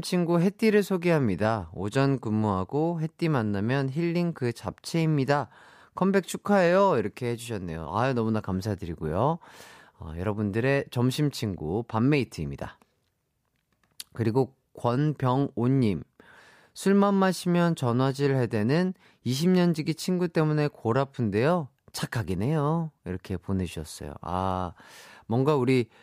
친구 햇띠를 소개합니다. 오전 근무하고 햇띠 만나면 힐링 그 잡채입니다. 컴백 축하해요. 이렇게 해주셨네요. 아유, 너무나 감사드리고요. 어, 여러분들의 점심 친구, 밤메이트입니다. 그리고 권병온님. 술만 마시면 전화질 해대는 20년 지기 친구 때문에 골 아픈데요. 착하긴 해요. 이렇게 보내주셨어요. 아, 뭔가 우리